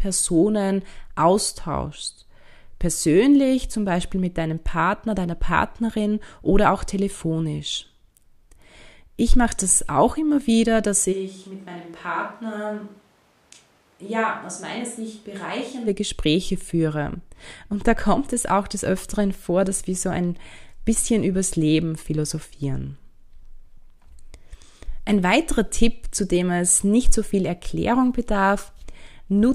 Personen austauschst. Persönlich, zum Beispiel mit deinem Partner, deiner Partnerin oder auch telefonisch. Ich mache das auch immer wieder, dass ich mit meinem Partner ja, aus meiner Sicht bereichernde Gespräche führe. Und da kommt es auch des Öfteren vor, dass wir so ein bisschen übers Leben philosophieren. Ein weiterer Tipp, zu dem es nicht so viel Erklärung bedarf, nutze